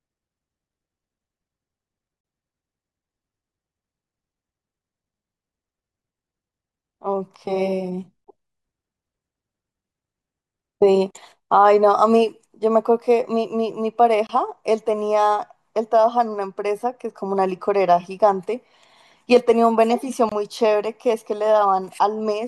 ok, sí. Ay, no, a mí, yo me acuerdo que mi, mi, mi pareja, él tenía, él trabajaba en una empresa que es como una licorera gigante y él tenía un beneficio muy chévere que es que le daban al mes